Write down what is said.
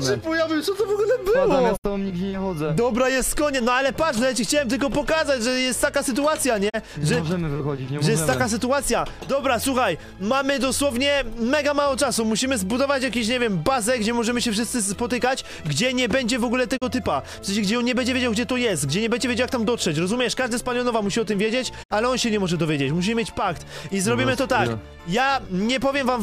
pojawił, co to w ogóle było? Padam, ja z tobą nigdzie nie chodzę. Dobra, jest koniec, no ale patrz, no ja ci chciałem tylko pokazać, że jest taka sytuacja, nie? Że, nie możemy wychodzić, nie możemy. Że jest taka sytuacja. Dobra, słuchaj, mamy dosłownie mega mało czasu, musimy zbudować jakieś, nie wiem, bazę, gdzie możemy się wszyscy spotykać, gdzie nie będzie w ogóle tego typa. W sensie, gdzie on nie będzie wiedział, gdzie to jest, gdzie nie będzie wiedział, jak tam dotrzeć, rozumiesz? Każdy z Palionowa musi o tym wiedzieć, ale on się nie może dowiedzieć, musimy mieć pakt. I zrobimy no, to tak, ja nie powiem wam w